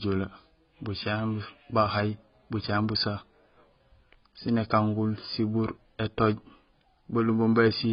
néjoolee: bocaŋéén bahahay, bucaŋéén busa séb ékangul, sibuur, étooj, balumbeung ba siit,